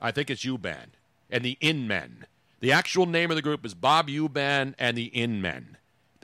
I think it's Euban and the In Men. The actual name of the group is Bob Euban and the In Men.